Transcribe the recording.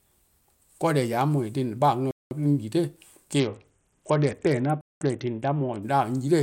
Deh :eh :ya 'de 'on :eh :korn-a dhih :on dhele-a 'on dih :eh-: 'o, deh :eh pehn-dih-a 'an :porluh-dih :eh :korn-a ;on 'da 'on :on 'da 'on yi-a 'noror'